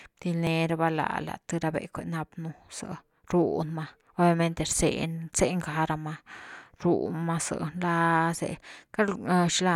bdil ne raba la th-th ra becwe ni nap nú zë’ run ma obviamente rzeñ rzeñ gá rama, rún ma zë, nlaz’e xila